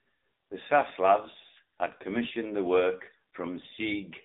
The Saslavs had commissioned the work from